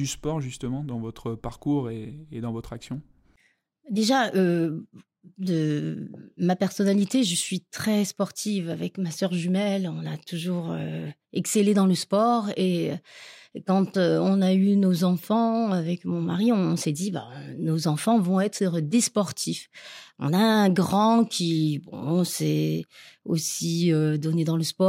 sport justement dans votre parcours et, dans votre action Déjà, euh, de ma personnalité, je suis très sportive. Avec ma sœur jumelle, on a toujours euh, excellé dans le sport. Et quand euh, on a eu nos enfants avec mon mari, on, s'est dit, bah, nos enfants vont être des sportifs. On a un grand qui, bon, s'est aussi euh, donné dans le sport,